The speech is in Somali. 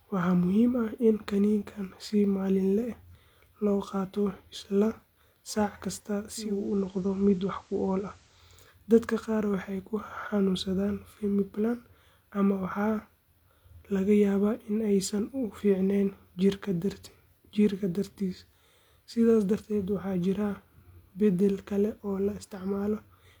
Waxaa muhiim ah in kaniinigan si maalinle ah loo qaato isla saac kasta si uu u noqdo mid wax ku ool ah. Dadka qaar waxay ku xanuunsadaan femiplan ama waxaa laga yaabaa in aysan u fiicnayn jirka dartiis, sidaas darteed waxaa jirta beddel kale oo la isticmaali